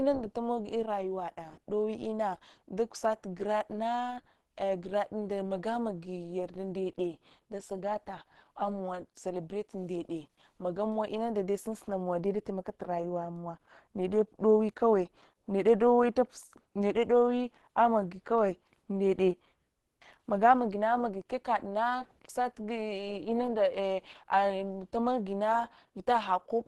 dapusi rayuwada dowi-inunda dakusaguradna guradmaga magitu rad ndeche dasa. Gata amuwad celebrating nedche magayuntu inunɗa sunsunayun dataimak rayuwamowa nede dowi kawai nede dowi nede amagikawai, magamagi amagaya kakadna husatu inunda ɗamogi